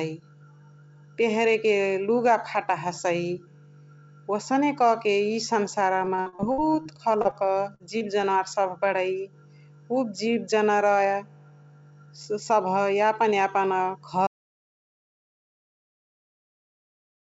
पिहर के लुगा फटा हसै । ओसने कह के एय संसार मा बहुत खला क जिब जनावर सभ बणै । उवा जिब जनावररवा सभ यापन यापन घर